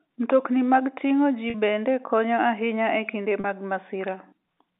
Mtokni mag ting'o ji bende konyo ahinya e kinde mag masira.